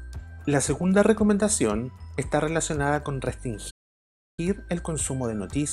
La segunda recomendación está relacionada con restringir el consumo de noticias